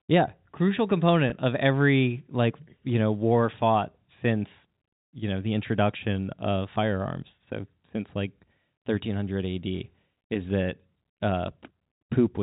Yeah, crucial component of every like you know war fought since you know the introduction of firearms. So since like 1300 AD, is that uh, poop